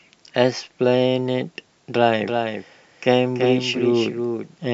Esplanade Drive Cambridge Road